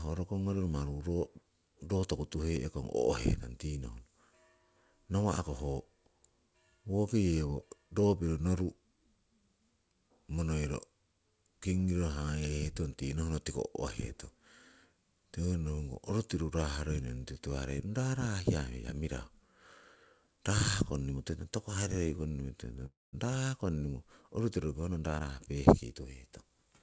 ho rokongori rumarukori ro toku tuhe'kong o'hetong, tii nonohno nawa' ho woki yewo ro piro noru monoiro kingiro hayeihetong tinnonoh tiko o'hetong. Tiwongori nohungong ororutiru raarahnong tuituharei ong raarah hiya mirahu, rahroi konnimo tuhetong, toku hariroi konnimo orutiru honong raarah peehkituhetong